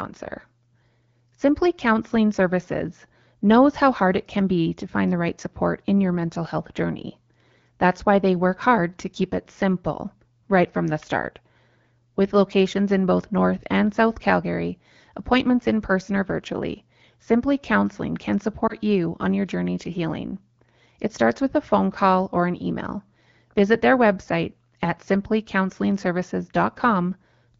sponsor. Simply Counseling Services knows how hard it can be to find the right support in your mental health journey. That's why they work hard to keep it simple right from the start. With locations in both North and South Calgary, appointments in person or virtually, Simply Counseling can support you on your journey to healing. It starts with a phone call or an email. Visit their website at simplycounselingservices.com